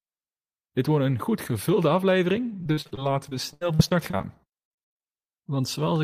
Dit wordt een goed gevulde aflevering, dus laten we snel van start gaan. Want zoals